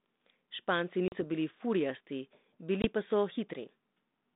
Španci bili furijasti, bili pa so hitri.